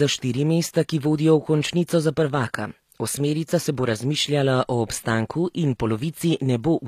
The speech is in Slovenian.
za štiri mesta, ki vodijo v končnico za prvaka, osmerica se bo razmišljala o obstanku in polovici ne bo